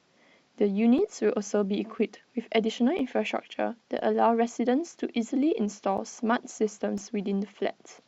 the units will also be equipped with additional infrastructure that allow residents to easily install smart systems within the flats